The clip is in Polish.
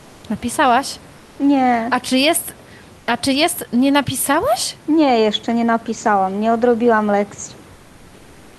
Napisałaś? Nie. A czy jest. A czy jest. Nie napisałaś? Nie, jeszcze nie napisałam. Nie odrobiłam lekcji.